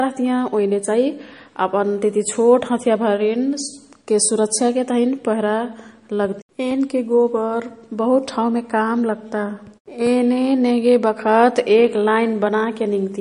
रह्तियाँ ओईने चाई अपनतिती छोट हथिया भरिनके सुरक्षाके तहिन पहरा लग्तियाँ। एन्के गोबर बहुत ठाउँमे काम लग्ता। येने नेंगे बखत एक लाईन बनाके निंग्तियाँ।